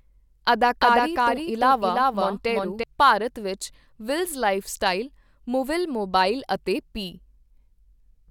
ਅਦਾਕਾਰੀ ਤੋਂ ਇਲਾਵਾ, ਮੋਂਟੇਇਰੋ ਭਾਰਤ ਵਿੱਚ ਵਿੱਲਜ਼ ਲਾਈਫ ਸਟਾਈਲ, ਮੂਵਿਲ ਮੋਬਾਈਲ ਅਤੇ ਪੀ.